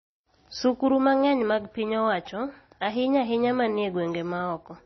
Sukuru mang�eny mag piny owacho, ahinya-ahinya ma ni e gwenge ma oko,